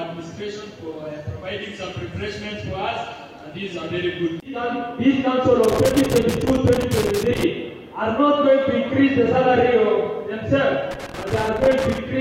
administration for uh, providing some refreshments for us These are very good. These council of 2022-2023 are not going to increase the salary of themselves, but they are going to increase